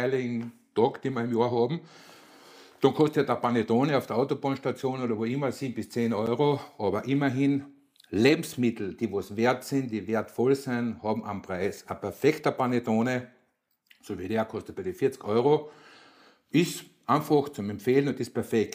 heiligen Tag, die wir im Jahr haben. Dann kostet der Panetone auf der Autobahnstation oder wo immer 7 bis 10 Euro. Aber immerhin Lebensmittel, die was wert sind, die wertvoll sind, haben einen Preis. Ein perfekter Panetone, so wie der kostet bei den 40 Euro, ist einfach zum Empfehlen und ist perfekt.